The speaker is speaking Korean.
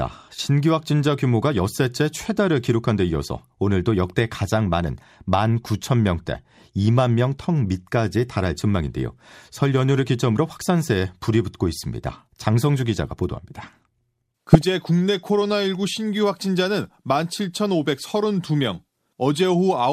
신규 확진자 규모가 엿새째 최다를 기록한 데 이어서 오늘도 역대 가장 많은 1 9 0 0 0 명대, 2만 명 턱 밑까지 달할 전망인데요. 설 연휴를 기점으로 확산세에 불이 붙고 있습니다. 장성주 기자가 보도합니다. 그제 국내 코로나19 신규 확진자는 17,532명, 어제 오후